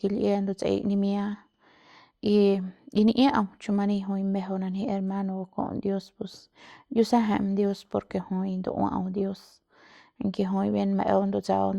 kil'ie ndutseiñ nimia y y ni'iau chumani jui mejeu nanji hermano baku'uts dios pus yu saje'em dios por ke jui ndu'uau dios aunque jui maeu ndutsau